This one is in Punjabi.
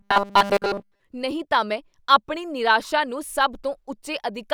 ਖਾਤਾ ਬੰਦ ਕਰੋ, ਨਹੀਂ ਤਾਂ ਮੈਂ ਆਪਣੀ ਨਿਰਾਸ਼ਾ ਨੂੰ ਸਭ ਤੋਂ ਉੱਚੇ ਅਧਿਕਾਰੀ